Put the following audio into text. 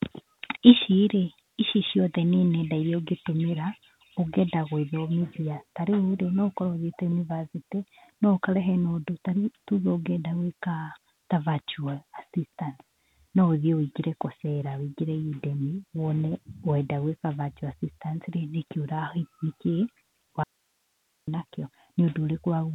Ici rĩ, ici ciothe nĩ nenda iria ũngĩtũmira, ũngĩenda gwĩthomithia, ta rĩu rĩ, no ũkorwo ũthiĩte university, no ũkore hena ũndũ ta rĩu tuge ũngĩenda gwĩka ta virtual assistance, no ũthiĩ ũingĩre Coursera, ũingĩre Udemy wone ngwenda gĩka virtual assistance rĩ nĩkĩĩ ũra nĩkĩĩ wĩnakĩo, nĩ ũndũ ũrĩkũ wagĩrĩirwo